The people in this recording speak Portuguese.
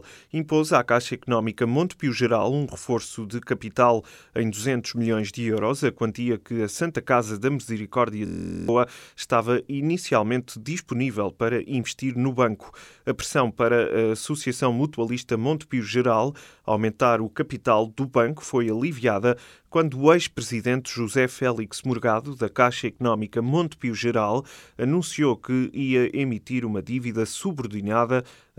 impôs à Caixa Económica Monte Pio Geral um reforço de capital em 200 milhões de euros, a quantia que a Santa Casa da Misericórdia Lisboa estava inicialmente disponível para investir no banco. A pressão para a Associação Mutualista Monte Pio Geral aumentar o capital do banco foi aliviada aliviada quando o ex-presidente José Félix Morgado, da Caixa Económica Montepio Geral, anunciou que ia emitir uma dívida subordinada